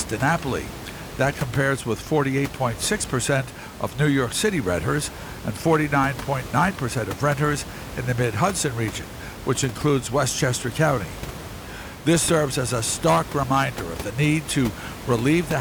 DiNapoli. That compares with 48.6% of New York City renters and 49.9% of renters in the mid Hudson region, which includes Westchester County. This serves as a stark reminder of the need to relieve the